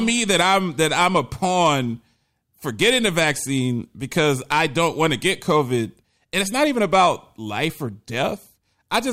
me that I'm that I'm a pawn for getting the vaccine because I don't want to get COVID. And it's not even about life or death. I just